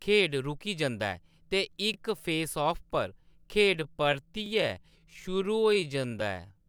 खेड्ड रूकी जंदा ऐ ते इक फेसऑफ पर खेड्ड परतियै शुरू होई जंदा ऐ।